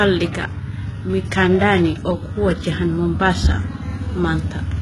saldhiga Mikandani oo ku wajahan Mombasa maanta